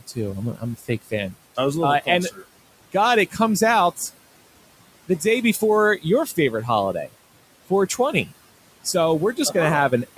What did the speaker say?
it too. I'm a, I'm a fake fan. I was a little uh, closer. God, it comes out the day before your favorite holiday, 420. So we're just going to uh-huh. have an